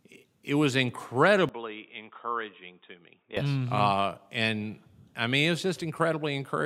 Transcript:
it was incredibly encouraging to me. Yes. Mm-hmm. Uh, and I mean, it was just incredibly encouraging